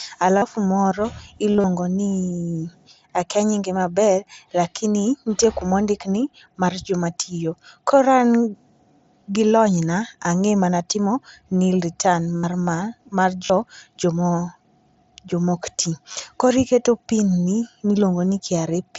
Alafu moro iluongo ni, akya nyinge maber, lakini nitie kuma ondik ni mar joma tiyo. Koro an gi lony na, ang'e mana timo nil return mar joma oktii. Koro iketo PIN ni miluongo ni KRA